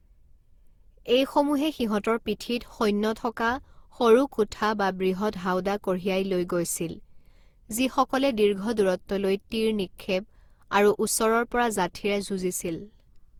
এইসমূহে সিহঁতৰ পিঠিত সৈন্য থকা সৰু কোঠা বা বৃহৎ হাওদা কঢ়িয়াই লৈ গৈছিল, যিসকলে দীৰ্ঘদূৰত্বলৈ তীৰ নিক্ষেপ আৰু ওচৰৰ পৰা যাঠিৰে যুঁজিছিল।